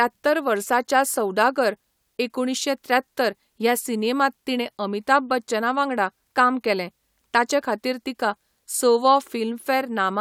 त्र्यात्तर वर्साच्या 'सौडागर' एकुणीशे त्र्यात्तर ह्या सिनेमांत तिणें अमिताभ बच्चना वांगडा काम केलें, ताचे खातीर तिका सव्वो फिल्मफेअर